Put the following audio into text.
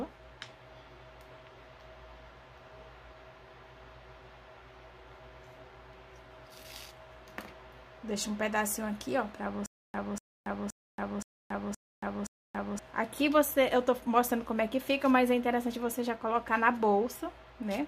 Deixa um pedacinho aqui, ó, pra você Aqui você, eu tô mostrando como é que fica, mas é interessante você já colocar na bolsa, né?